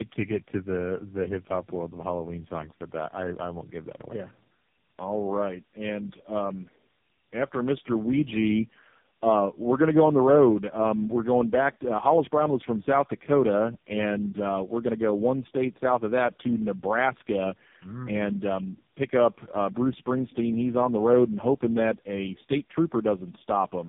to get to the the hip hop world of Halloween songs, but that I I won't give that away. Yeah. All right, and um, after Mister Ouija, uh, we're going to go on the road. Um, we're going back. To, uh, Hollis Brown was from South Dakota, and uh, we're going to go one state south of that to Nebraska mm. and um, pick up uh, Bruce Springsteen. He's on the road and hoping that a state trooper doesn't stop him.